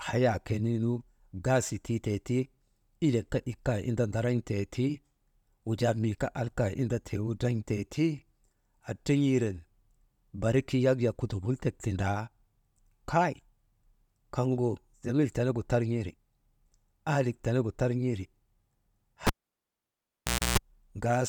haya koniinu gaasii tiitee ti, ilek kaa ika imda ndaran̰tee ti, wujaa mii kaa alka inda tiigu dran̰tee ti, haa tren̰iiren barik yak jaa kudukultek tindaa, kay kaŋgu zemil tenegu tarn̰iri, ahalik tenegu tarn̰iri,